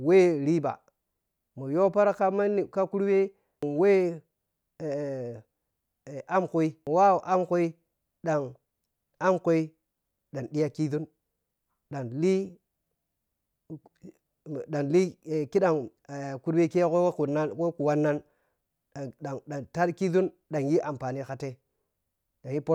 wɛ riɓa mo yo phɔrɔ kamani kakurɓe we amm kui mow a ammkui ɗan amamkui ɗan ɗiya kiȝun ɗan li kiɗam wɛkɛgho we ku wannan da-da ta- ɗikuȝun ɗan yi ampani katei ɗan yi phɔrɔ